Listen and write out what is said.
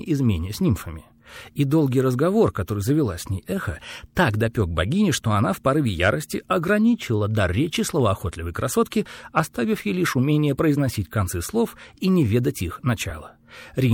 измене с нимфами. И долгий разговор, который завела с ней эхо, так допек богини, что она в порыве ярости ограничила дар речи словоохотливой красотки, оставив ей лишь умение произносить концы слов и не ведать их начала.